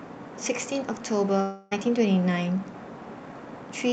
sixteen October nineteen twenty nine three